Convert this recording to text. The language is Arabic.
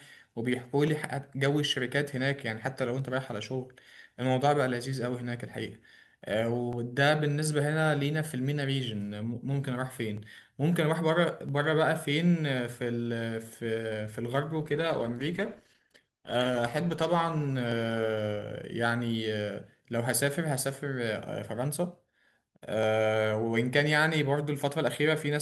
وبيحكوا لي حق- جو الشركات هناك يعني حتى لو انت رايح على شغل الموضوع بقى لذيذ قوي هناك الحقيقة آه، وده بالنسبة هنا لينا في المينا ريجن ممكن اروح فين ممكن اروح بره بره بقى فين آه، في ال- في في الغرب وكده وامريكا أحب طبعا آه، يعني آه، لو هسافر هسافر آه، فرنسا آه، وإن كان يعني برضو الفترة الأخيرة في ناس